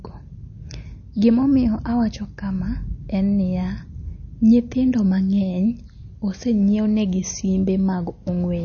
Gimomiyo awacho kama en niya, nyithindo mang'eny osenyiewnegi simbe mag ong'we